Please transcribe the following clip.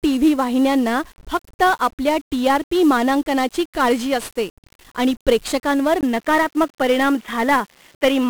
TV. वाहिन्यांना फक्त आपल्या टी.आर.पी. मानांकनाची काळजी असते आणि प्रेक्षकांवर नकारात्मक परिणाम झाला तरी